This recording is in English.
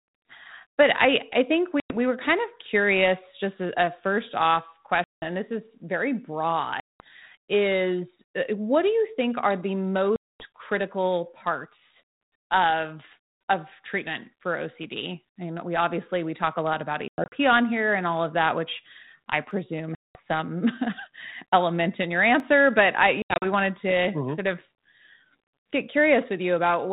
but I I think we we were kind of curious. Just a, a first off question, and this is very broad. Is uh, what do you think are the most critical parts of of treatment for OCD. I mean, we obviously we talk a lot about ERP on here and all of that, which I presume some element in your answer. But I yeah, we wanted to mm-hmm. sort of get curious with you about